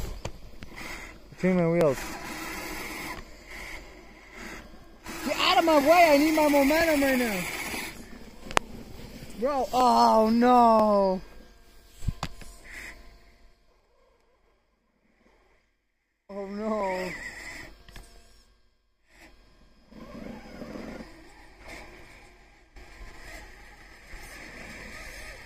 Between my wheels. Get out of my way! I need my momentum right now. Bro, oh no. Oh no.